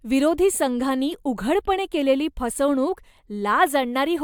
विरोधी संघानी उघडपणे केलेली फसवणूक लाज आणणारी